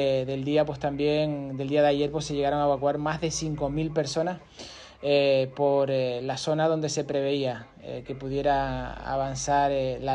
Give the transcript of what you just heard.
de, del día, pues también del día de ayer, pues se llegaron a evacuar más de 5.000 personas eh, por eh, la zona donde se preveía eh, que pudiera avanzar la